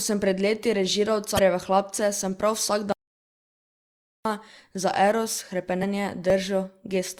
sem pred leti režiral Cankarjeve Hlapce, sem prav vsak za eros, hrepenenje, držo, gesto.